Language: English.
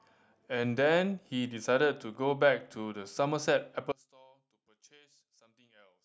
and then he decided to go back to the Somerset Apple store to purchase something else